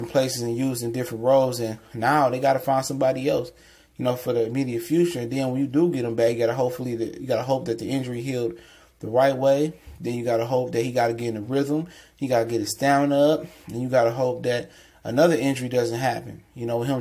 places and used in different roles, and now they got to find somebody else, you know, for the immediate future. And then when you do get him back, you got to hopefully that you got to hope that the injury healed the right way. Then you gotta hope that he gotta get in the rhythm. He gotta get his stamina up, and you gotta hope that another injury doesn't happen. You know, him